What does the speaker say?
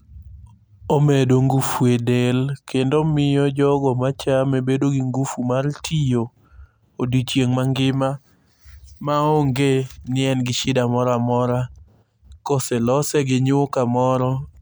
Omedo ngufu edel kendo omiyo jogo machame bedo gi ngufu mar tiyo odiech mangima maonge i en gi shida moro amora. Koselose gi nyuka moro,